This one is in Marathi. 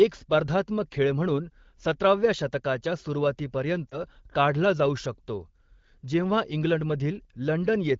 एक स्पर्धात्मक खेळ म्हणून सतराव्या शतकाच्या सुरुवातीपर्यंत काढला जाऊ शकतो, जेव्हा इंग्लंडमधील लंडन